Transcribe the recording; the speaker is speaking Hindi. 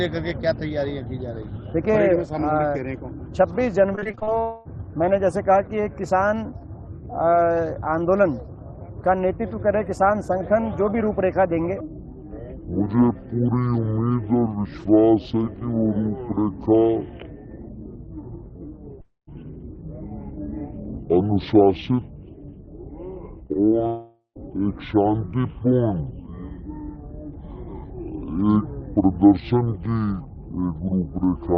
लेकर के क्या तैयारियाँ की जा रही है देखिए छब्बीस जनवरी को मैंने जैसे कहा कि एक किसान आंदोलन का नेतृत्व करे किसान संगठन जो भी रूपरेखा देंगे मुझे पूरी उम्मीद और विश्वास है कि वो रूपरेखा अनुशासित और एक शांतिपूर्ण एक प्रदर्शन की एक रूपरेखा